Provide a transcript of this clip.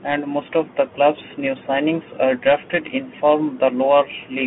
And most of the club's new signings were drafted in from the lower